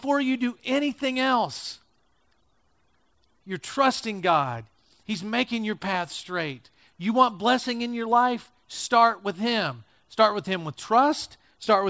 before you do anything else, you're trusting God. He's making your path straight. You want blessing in your life? Start with Him. Start with Him with trust. Start with